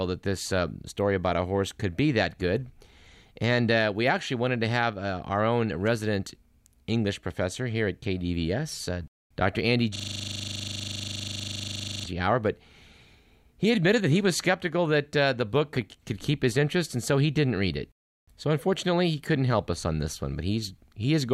that this uh, story about a horse could be that good. And uh, we actually wanted to have uh, our own resident English professor here at KDVS, uh, Dr. Andy Hour, but he admitted that he was skeptical that uh, the book could, could keep his interest, and so he didn't read it. So unfortunately, he couldn't help us on this one, but he's he is